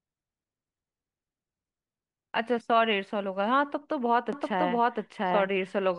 अच्छा सौ डेढ़ सौ लोग हैं। हाँ तब तो बहुत अच्छा है सौ डेढ़ सौ लोग